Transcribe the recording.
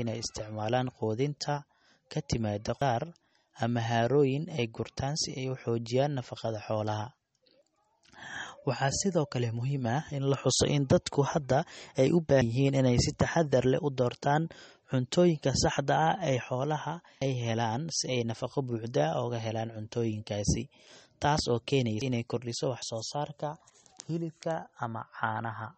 inay u isticmaalaan quudinta ka timaadda khudaar ama harooyin ay gurtaan si ay u xoojiyaan nafaqada xoolaha. Waxaa sidoo kale muhiim ah in la xuso in dadku hadda ay u baahan yihiin inay si taxadar leh u doortaan cuntooyinka saxda ah ay xoolaha ay u helaan nafaqo buuxda ah ooga helaan cuntooyin kaasi, taas oo keenaysa inay kordhiso wax-soo-saarka hilibka ama caanaha